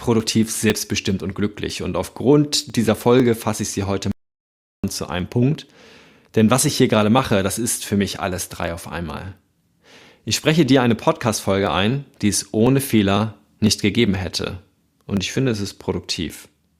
Produktiv, selbstbestimmt und glücklich. Und aufgrund dieser Folge fasse ich sie heute zu einem Punkt. Denn was ich hier gerade mache, das ist für mich alles drei auf einmal. Ich spreche dir eine Podcast-Folge ein, die es ohne Fehler nicht gegeben hätte. Und ich finde, es ist produktiv.